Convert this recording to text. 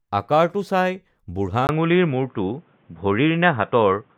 আকাৰটো চাই বুঢ়া আঙুলিৰ মূৰটো ভৰিৰ নে হাতৰ